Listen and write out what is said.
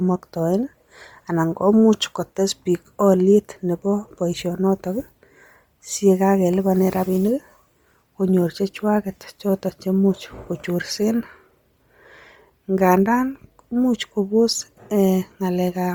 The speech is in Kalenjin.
olekokimoktoen, anan komuch kotes piik olyet nepo boiisonotok, si ye kakelipanen rapinik, konyor chechwaget chemuch kochorsen. Ngandan imuch kopos ng'alek